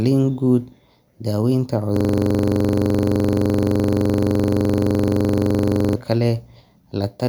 qaliin guud, daaweynta cudurrada kale la-talin